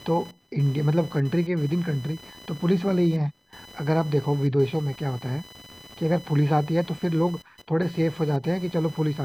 तो इंडिया मतलब कंट्री के विद इन कंट्री तो पुलिस वाले ही हैं अगर आप देखो विदेशों में क्या होता है कि अगर पुलिस आती है तो फिर लोग थोड़े सेफ हो जाते हैं कि चलो पुलिस आ